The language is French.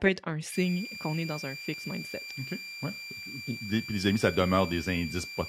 peut être un signe qu'on est dans un fixed mindset. Okay. Ouais. Puis les amis, ça demeure des indices